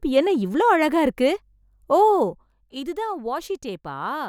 என்ன இவ்வளவு அழகா இருக்கு! ஓ! இது தான் வாஷி டேப்பா?!